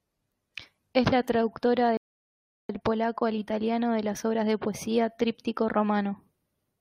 Es la traductora del polaco al italiano de las obras de poesía "Tríptico romano.